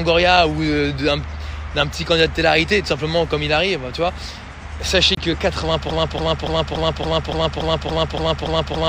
Longoria ou euh, d'un petit candidat de télarité, tout simplement comme il arrive, tu vois. Sachez que 80%